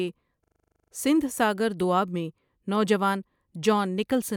کہ سندھ ساگر دوآب میں نواجوان جان نکلسن